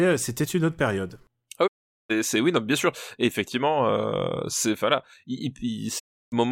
c'était une autre période. Ah c'est, oui, non, bien sûr. Et effectivement, euh, c'est, voilà, moment